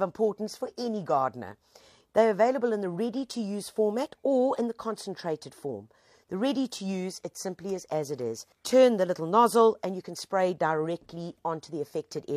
importance for any gardener. They're available in the ready-to-use format or in the concentrated form. The ready-to-use, it simply is as it is. Turn the little nozzle and you can spray directly onto the affected